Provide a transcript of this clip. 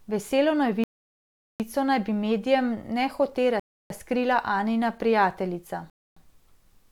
Veselo novico naj bi medijem ne hote razkrila Anina prijateljica.